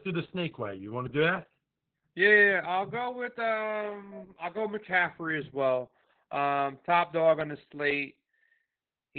do the snake way. You want to do that? Yeah, I'll go with um, I'll go McCaffrey as well. Um, top dog on the slate.